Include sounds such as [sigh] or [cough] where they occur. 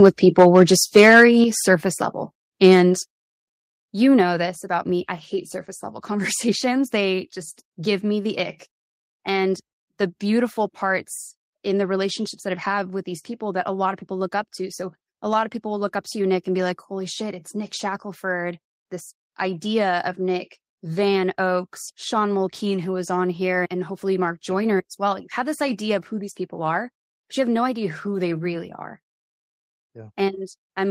with people were just very surface level. And you know this about me. I hate surface level [laughs] conversations. They just give me the ick. And the beautiful parts in the relationships that I've had with these people that a lot of people look up to. So a lot of people will look up to you, Nick, and be like, holy shit, it's Nick Shackelford. This idea of Nick Van Oaks, Sean Mulkeen, who was on here, and hopefully Mark Joyner as well. You have this idea of who these people are but you have no idea who they really are. Yeah. And I'm